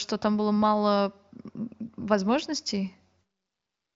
что там было мало возможностей?